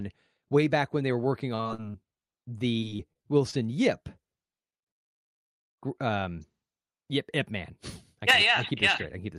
way back when they were working on the Wilson Yip, um, Yip Ip Man. I yeah, keep, yeah. I keep yeah. it straight. I keep it